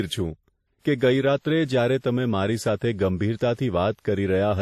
છું કે ગઈ રાત્રે જ્યારે તમે મારી સાથે ગંભીરતાથી વાત કરી રહ્યા